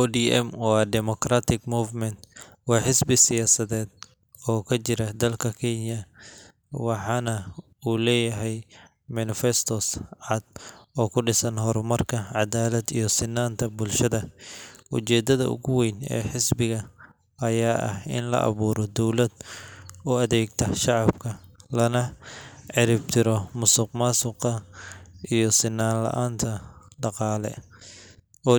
ODM Orange Democratic Movement waa xisbi siyaasadeed oo ka jira dalka Kenya, waxaana uu leeyahay manifesto cad oo ku dhisan horumar, cadaalad, iyo sinnaanta bulshada. Ujeeddada ugu weyn ee xisbiga ayaa ah in la abuuro dowlad u adeegta shacabka, lana ciribtiro musuqmaasuqa iyo sinaan la’aanta dhaqaale.